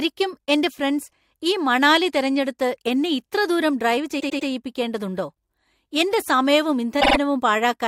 ശരിക്കും , എന്‍റെ ഫ്രണ്ട്സ് ഈ മണാലി തിരഞ്ഞെടുത്ത് എന്നെ ഇത്ര ദൂരം ഡ്രൈവ് ചെയ്യിപ്പിക്കേണ്ടതുണ്ടോ ? എന്‍റെ സമയവും ഇന്ധനവും പാഴാക്കാൻ